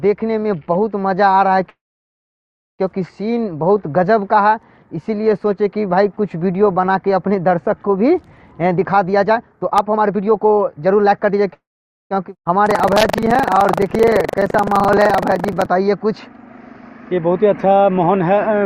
देखने में बहुत मज़ा आ रहा है क्योंकि सीन बहुत गजब का है इसीलिए सोचे कि भाई कुछ वीडियो बना के अपने दर्शक को भी दिखा दिया जाए तो आप हमारे वीडियो को ज़रूर लाइक कर दीजिए क्योंकि हमारे अभय जी हैं और देखिए कैसा माहौल है अभय जी बताइए कुछ ये बहुत ही अच्छा माहौल है